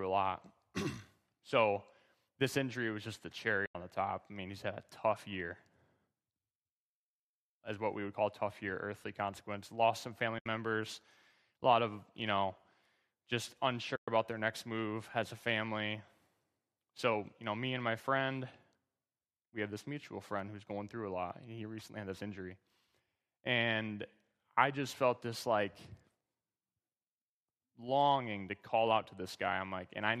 a lot. so this injury was just the cherry on the top. I mean, he's had a tough year, as what we would call tough year, earthly consequence. Lost some family members, a lot of, you know, just unsure about their next move, has a family. So, you know, me and my friend, we have this mutual friend who's going through a lot, and he recently had this injury. And I just felt this like longing to call out to this guy. I'm like, and I